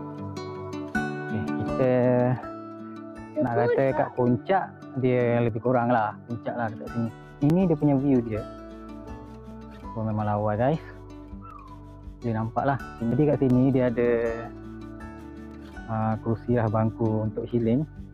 eh, nak kata kat lah. puncak dia yang lebih kurang lah puncak lah dekat sini ini dia punya view dia oh, memang lawa guys dia nampak lah jadi kat sini dia ada uh, kerusi lah bangku untuk healing